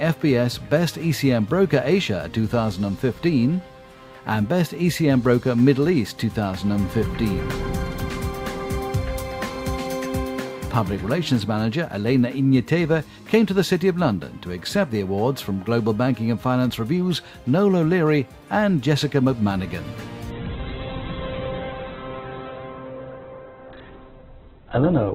FBS Best ECN Broker Asia 2015 and Best ECN Broker Middle East 2015. Public Relations Manager Alena Ignateva came to the City of London to accept the awards from Global Banking and Finance Review's Noel O'Leary and Jessica McManigan. Eleanor,